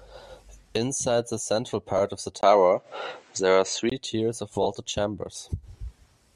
Inside the central part of the tower there are three tiers of vaulted chambers.